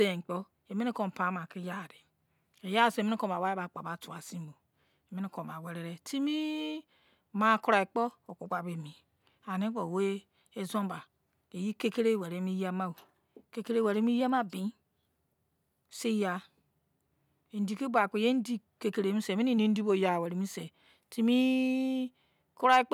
dein kpo emi akon paimo aki yadei eya sein bo emine bai wai aneke kon akpa tuwasinbo emine kon bai weridei. Tomi ma-akurai kpo ogbukpa bei enie izonbai yei kekire weri miyi ama oh yikerire wirimi yi ama bein seigha indi ki weri miniki gbakpo timi emine indi bo kekikeke minesei kurai kpo